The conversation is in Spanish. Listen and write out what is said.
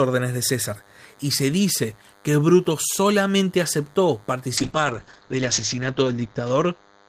órdenes de César, y se dice que Bruto solamente aceptó participar del asesinato del dictador